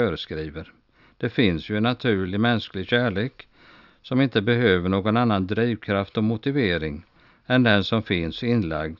föreskriver. Det finns ju en naturlig mänsklig kärlek som inte behöver någon annan drivkraft och motivering än den som finns inlagd